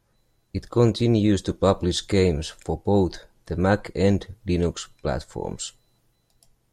It continues to publish games for both the Mac and Linux platforms.